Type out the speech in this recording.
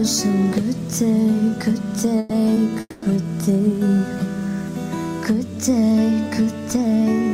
some good day, good day, good day Good day, good day